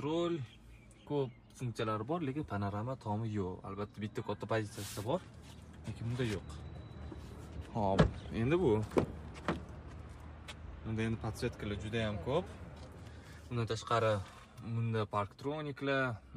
kontrol ko'p funksiyalari bor lekin panorama tomi yo'q albatta bitta katta pozitsiyasi bor lekin bunda yo'q hop endi bu bunda endi подсветкалар juda ham ko'p undan tashqari bunda parktroniklar